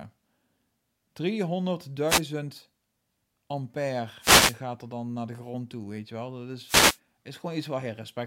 300.000 ampère gaat er dan naar de grond toe, weet je wel. Dat is, is gewoon iets waar je respect